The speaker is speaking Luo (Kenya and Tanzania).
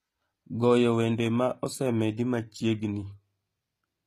goyo wende ma osemedi machiegni